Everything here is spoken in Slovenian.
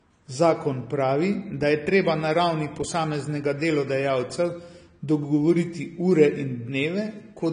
Zakon pravi, da je treba na ravni posameznega delodajalca dogovoriti ure in dneve, ko